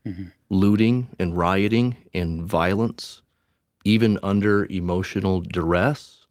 mm-hmm. looting and rioting and violence, even under emotional duress,